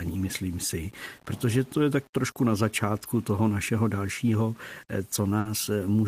myslím si, protože to je tak trošku na začátku toho našeho dalšího, eh, co nás může